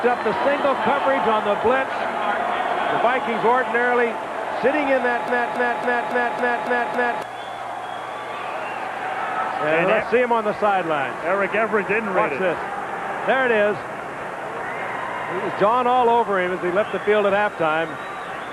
up the single coverage on the blitz. The Vikings ordinarily sitting in that And, and let's see him on the sideline. Eric Everett didn't read Watch it. this. There it is. It was John all over him as he left the field at halftime.